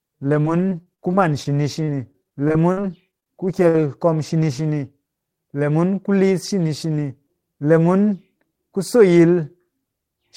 Le mun ku man shini shini. Le mun ku kyel kom shini shini. Le mun ku liis shini shini. Le mun ko soyil